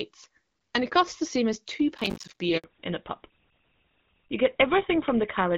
Lights, and it costs the same as two pints of beer in a pub. You get everything from the caraid